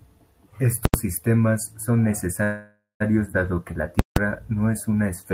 Estos sistemas son necesarios dado que la Tierra no es una esfera